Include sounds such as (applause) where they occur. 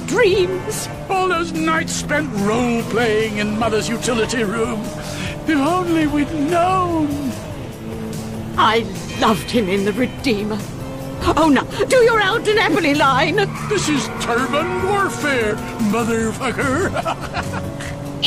dreams. All those nights spent role-playing in Mother's utility room. If only we'd known. I loved him in The Redeemer. Oh, do your Al Di Napoli line. This is turban warfare, motherfucker. (laughs)